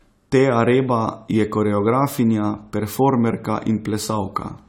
Teja Reba je koreografinja, performerka in plesalka.